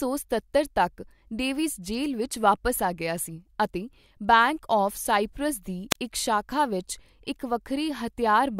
ਸੌ ਸਤੱਤਰ ਤੱਕ, ਡੇਵਿਸ ਜੇਲ੍ਹ ਵਿੱਚ ਵਾਪਸ ਆ ਗਿਆ ਸੀ ਅਤੇ ਬੈਂਕ ਆਫ਼਼ ਸਾਈਪ੍ਰਸ ਦੀ ਇੱਕ ਸ਼ਾਖਾ ਵਿੱਚ, ਇੱਕ ਵੱਖਰੀ ਹਥਿਆਰਬੰਦ